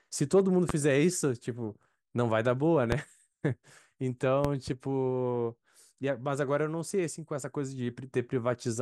se todo mundo fizer isso, tipo, não vai dar boa, né? Então, tipo. e a- mas agora eu não sei, assim, com essa coisa de pri- ter privatizado